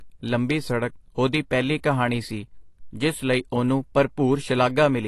ਲੰਬੀ ਸੜਕ ਉਹਦੀ ਪਹਿਲੀ ਕਹਾਣੀ ਸੀ, ਜਿਸ ਲਈ ਉਹਨੂੰ ਭਰਪੂਰ ਸ਼ਲਾਘਾ ਮਿਲੀ.